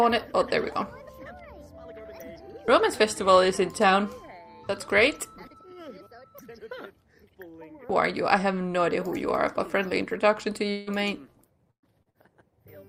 on it? Oh, there we go. Romance Festival is in town. That's great. Who are you? I have no idea who you are, but friendly introduction to mate.